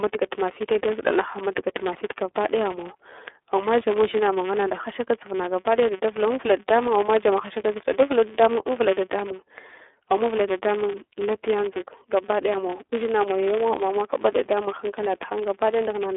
ma gartuma fite ɗazuda nagnanma gatuma fite gabadaya mow awama dama ushinsmow nganna nganahaks dzuva na gabadaya dadsvulam awuvula ɗaɗamung uwamajama hashaka dzuva ɗaɗsvulum ɗaɗamungwa unvula dadamung amawuvula dedamung lapya ndzuk gabadayamow uzshinamow yayamowa awamakba dadamung hankalataghang gabadaya nd aghana na